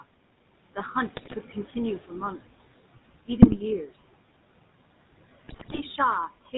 enough, the hunt could continue for months, even years. Si Sisha